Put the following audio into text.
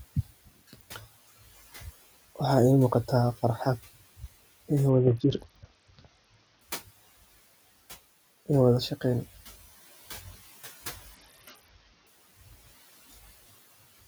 Waxaa ii muqata farxad iyo wadha jir iyo wadha shaqeyn.